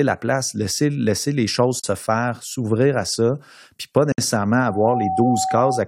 la place, laisser, laisser les choses se faire, s'ouvrir à ça, puis pas nécessairement avoir les 12 cases à